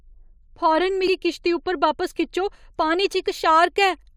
फौरन मिगी किश्ती उप्पर बापस खिच्चो, पानी च इक शार्क ऐ।